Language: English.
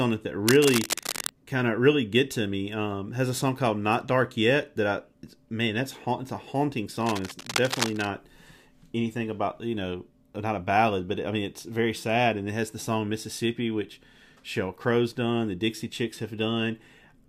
on it that really kind of really get to me. Um, has a song called "Not Dark Yet" that I man, that's ha- it's a haunting song. It's definitely not anything about you know not a ballad, but I mean it's very sad, and it has the song Mississippi, which Sheryl Crow's done, the Dixie Chicks have done.